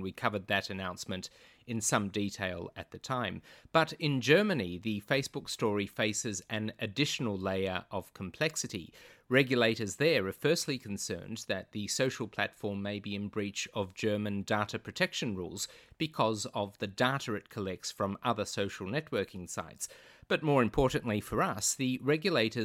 we covered that announcement in some detail at the time. But in Germany, the Facebook story faces an additional layer of complexity. Regulators there are firstly concerned that the social platform may be in breach of German data protection rules because of the data it collects from other social networking sites. But more importantly for us, the regulators